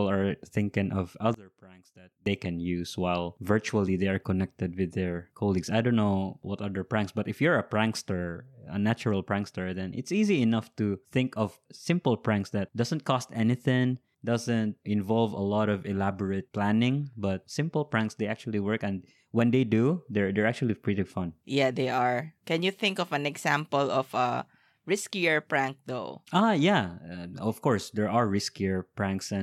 are thinking of other pranks that they can use while virtually they are connected with their colleagues. I don't know what other pranks, but if you're a prankster, a natural prankster, then it's easy enough to think of simple pranks that doesn't cost anything, doesn't involve a lot of elaborate planning, but simple pranks they actually work and when they do, they're they're actually pretty fun. Yeah, they are. Can you think of an example of a riskier prank though. Ah, yeah. Uh, of course, there are riskier pranks. And